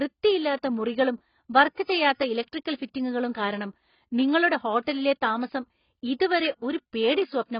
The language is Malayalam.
വൃത്തിയില്ലാത്ത മുറികളും, വർക് ചെയ്യാത്ത ഇലക്ട്രിക്കൽ ഫിറ്റിംഗുകളും കാരണം നിങ്ങളുടെ ഹോട്ടലിലെ താമസം ഇതുവരെ ഒരു പേടിസ്വപ്നമായിരുന്നു.